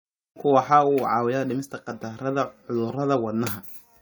Kalluunku waxa uu caawiyaa dhimista khatarta cudurrada wadnaha.